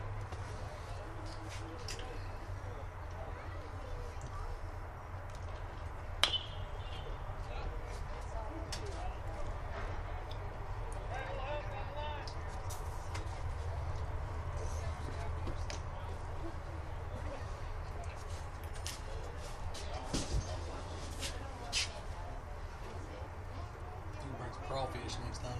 crawfish next time.